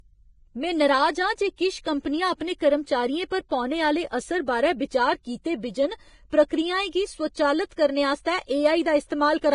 में नराज आं जे किश कंपनियां अपने कर्मचारियें पर पौने आह्‌ले असर बारै बिचार कीते बिजन प्रक्रियाएं गी स्वचालत करने आस्तै ए.आई. दा इस्तेमाल